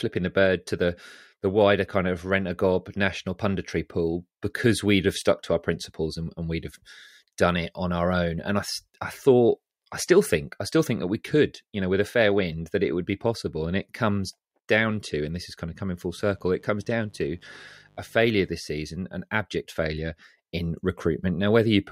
flipping the bird to the the wider kind of rent a gob national punditry pool because we'd have stuck to our principles and, and we'd have done it on our own. And I I thought I still think I still think that we could, you know, with a fair wind, that it would be possible. And it comes down to, and this is kind of coming full circle, it comes down to a failure this season, an abject failure in recruitment. Now, whether you